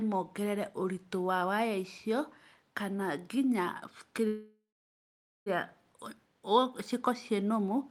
mongerere ũritũ wa waya icio kana nginya kĩrĩa cikorwo ciĩ normal